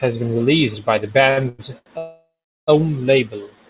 has been released by the band's own label,